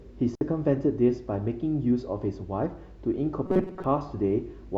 he circumvented this by making use of his wife to incorporate Cars Today while